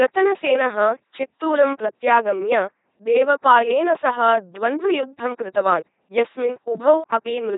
रतनसेनः चित्तूरम् प्रत्यागम्य, देवपालेन सह द्वन्द्वयुद्धं कृतवान्, यस्मिन् उभौ अपि